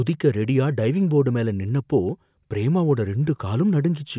குதிக்க ரெடியா diving board மேல நின்னப்போ பிரேமாவோட ரெண்டு காலும் நடுங்கிச்சு.